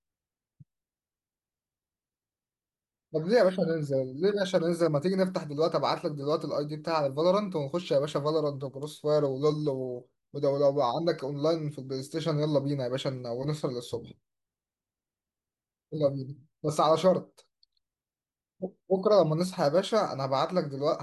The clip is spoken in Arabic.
طب ليه يا باشا ننزل ليه يا باشا ننزل ما تيجي نفتح دلوقتي ابعت لك دلوقتي الاي دي بتاع الفالورانت ونخش يا باشا فالورانت وكروس فاير ولول و... ولو لو بقى عندك اونلاين في البلاي ستيشن يلا بينا يا باشا ن- ونسهر للصبح يلا بينا بس على شرط بكره لما نصحى يا باشا انا هبعت لك دلوقتي